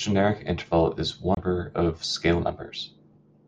generic interval is one number of scale members.